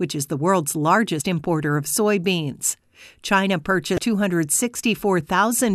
which is the world's largest importer of soybeans. China purchased 264,000